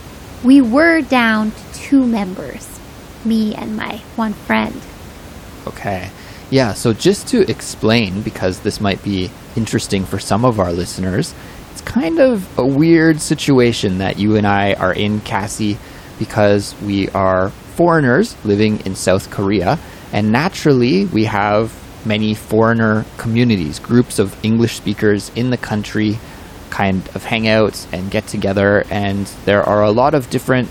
we were down to two members me and my one friend. Okay. Yeah. So, just to explain, because this might be interesting for some of our listeners, it's kind of a weird situation that you and I are in, Kassy, because we are foreigners living in South Korea. And naturally, we have many foreigner communities, groups of English speakers in the country kind of hangouts and get together. And there are a lot of different